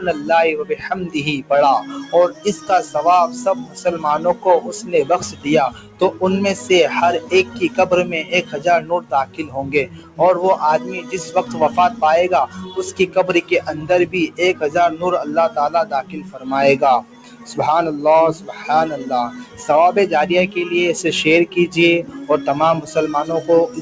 اللہ و بحمدہ پڑھا اور اس کا ثواب سب مسلمانوں کو اس نے بخش دیا تو ان میں سے ہر ایک کی قبر میں ایک ہزار نور داخل ہوں گے اور وہ آدمی جس وقت وفات پائے گا اس کی قبر کے اندر بھی ایک ہزار نور اللہ تعالیٰ داخل فرمائے گا सुबहानल्ला अल्लाह सवाब जारिया के लिए इसे शेयर कीजिए और तमाम मुसलमानों को इस